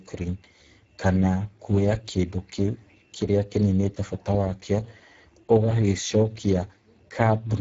recycling , kana kuoya kĩndũ kĩu kĩninite bata wakĩo ũgagĩcokia kambũni-inĩ